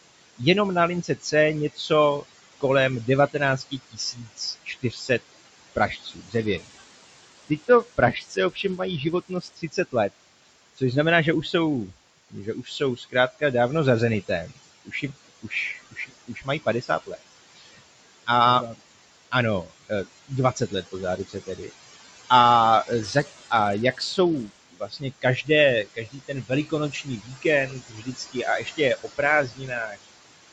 jenom na lince C něco kolem 19 400 pražců dřevěných. Tyto pražce ovšem mají životnost 30 let, což znamená, že už jsou že už jsou zkrátka dávno za zenitem. Už, jim, už, už, už mají 50 let. A, ano, 20 eh, let po záruce tedy. A, eh, za, a jak jsou vlastně každé, každý ten velikonoční víkend vždycky a ještě o prázdninách